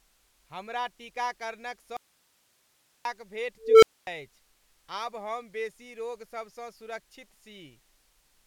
हमरा टीकाकरणक सभ खुराक भेटि अछि। आब हम बेसी रोग सब सँ सुरक्षित छी।